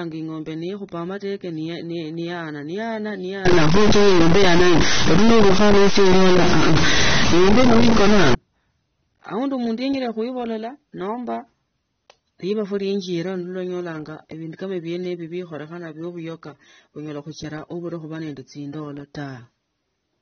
ing’ombe nikhupanga amatoke neana neana neana kho ochenyia ing; ombe yeana hii toto nobukha nochia onyola aha ing’ombe ino ne ikonanga aundi omundu yengile khuibolala nomba libofu linjiremo noonolanga wbindu koma wbiene ibo bikholekhana bia buyeka binyala khuchira obula khuba nende chindolo tawe.